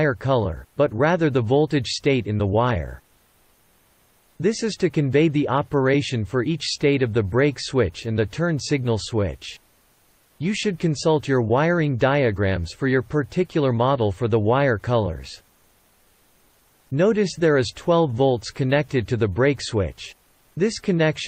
color, but rather the voltage state in the wire. This is to convey the operation for each state of the brake switch and the turn signal switch. You should consult your wiring diagrams for your particular model for the wire colors. Notice there is 12 volts connected to the brake switch. This connection